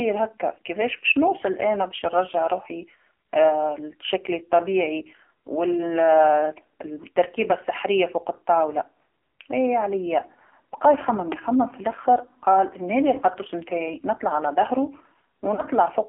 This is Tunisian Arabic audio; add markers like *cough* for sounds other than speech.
هاكا كيفاش باش نوصل أنا باش نرجع روحي *hesitation* لشكلي الطبيعي وال- *hesitation* التركيبه السحريه فوق الطاوله، ايه عليا، بقي يخمم ويخمم فاللخر قال أنا هاذ القطوس متاعي نطلع على ظهرو ونطلع فوق